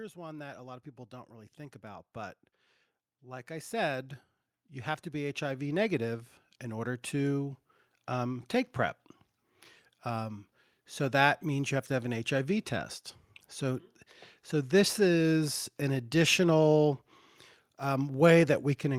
one that a lot of people don't really think about. But like I said, you have to be HIV negative in order to um, take PrEP. Um, so that means you have to have an HIV test. So, so this is an additional um, way that we can